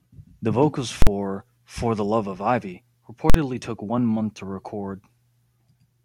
The vocals for "For the Love of Ivy" reportedly took one month to record.